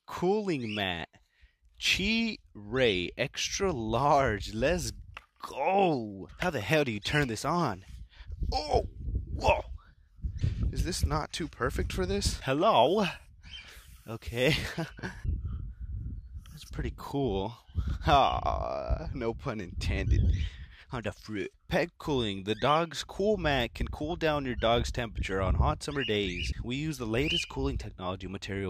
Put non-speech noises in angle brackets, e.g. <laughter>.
cooling mat. Chi Ray, extra large. Let's go. How the hell do you turn this on? Oh, whoa. Is this not too perfect for this? Hello. Okay. <laughs> That's pretty cool. Ah, no pun intended the Fruit. peg cooling. The dog's cool mat can cool down your dog's temperature on hot summer days. We use the latest cooling technology material